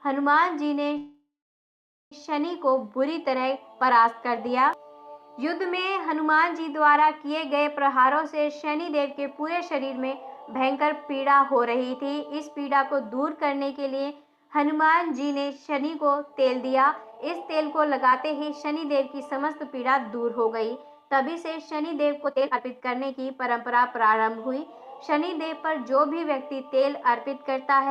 हनुमान जी ने शनि को बुरी तरह परास्त कर दिया युद्ध में हनुमान जी द्वारा किए गए प्रहारों से शनि देव के पूरे शरीर में भयंकर पीड़ा हो रही थी इस पीड़ा को दूर करने के लिए हनुमान जी ने शनि को तेल दिया इस तेल को लगाते ही शनि देव की समस्त पीड़ा दूर हो गई तभी से शनिदेव को तेल अर्पित करने की परंपरा प्रारंभ हुई शनिदेव पर जो भी व्यक्ति तेल अर्पित करता